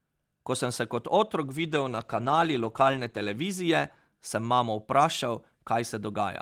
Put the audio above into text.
Ko sem se kot otrok videl na kanali lokalne televizije, sem mamo vprašal, kaj se dogaja.